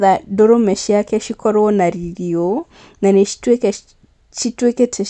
ndũrũme ciake cikorwo na riri ũũ, na nĩ cituike cituĩkĩte